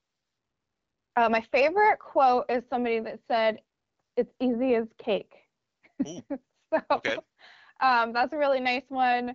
Uh, my favorite quote is somebody that said, It's easy as cake. so okay. um, that's a really nice one.